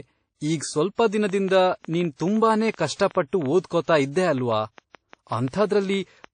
ಈಗ್ ಸ್ವಲ್ಪ ದಿನದಿಂದ ನೀನ್ ತುಂಬಾನೇ ಕಷ್ಟಪಟ್ಟು ಓದ್ಕೊತಾ ಇದ್ದೆ ಅಲ್ವಾ, ಅಂಥಾದ್ರಲ್ಲಿ